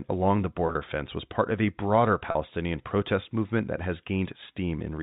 along the border fence was part of a broader Palestinian protest movement that has gained steam in